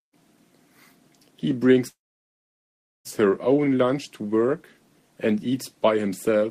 He brings her own lunch to work, and eats by himself